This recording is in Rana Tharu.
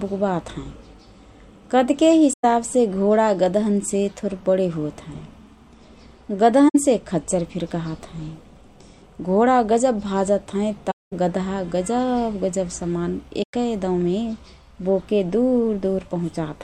बुकबात हएँ । कदके हिसाबसे घोडा गदहनसे थुर बडे होतहएँ । गदहनसे खच्चर फिर कहत हएँ । घोडा गजब भाजत हएँ गदहा गजब गजब समान एकए दाओँमे बोकके दुर दुर पहुँचात